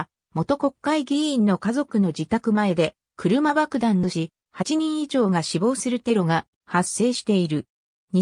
元国会議員の家族の自宅前で、車爆弾し、8人以上が死亡するテロが発生している。